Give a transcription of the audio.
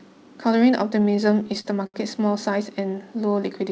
countering optimism is the market's small size and low